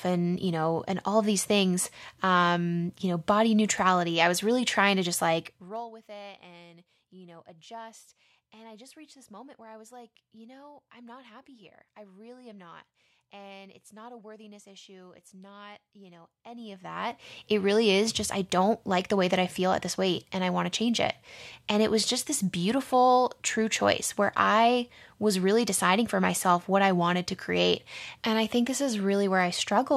and, you know, and all these things, um, you know, body neutrality. I was really trying to just like roll with it and, you know, ad- adjust. And I just reached this moment where I was like, you know, I'm not happy here. I really am not. And it's not a worthiness issue. It's not, you know, any of that. It really is just, I don't like the way that I feel at this weight and I want to change it. And it was just this beautiful, true choice where I was really deciding for myself what I wanted to create. And I think this is really where I struggle